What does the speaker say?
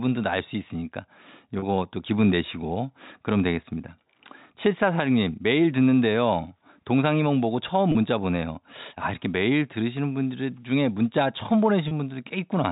기분도 날 수 있으니까 요거 또 기분 내시고 그럼 되겠습니다. 7446님, 매일 듣는데요. 동상이몽 보고 처음 문자 보내요. 아, 이렇게 매일 들으시는 분들 중에 문자 처음 보내신 분들이 꽤 있구나.